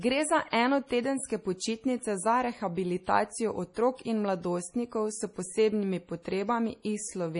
Gre za enotedenske počitnice za rehabilitacijo otrok in mladostnikov s posebnimi potrebami iz